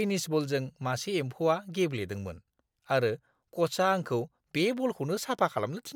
tennis बलजों मासे एम्फौआ गेब्लेदोंमोन आरो क'चआ आंखौ बे बलखौनो साफा खालामनो